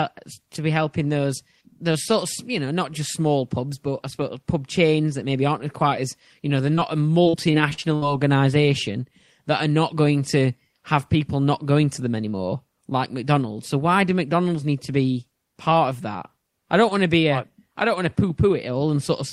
to, to be helping those those sorts you know not just small pubs but i suppose pub chains that maybe aren't quite as you know they're not a multinational organization that are not going to have people not going to them anymore like mcdonald's so why do mcdonald's need to be part of that i don't want to be a i don't want to poo poo it all and sort of